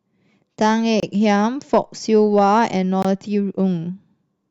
Tan Ean Kiam Fock Siew Wah and Norothy Ng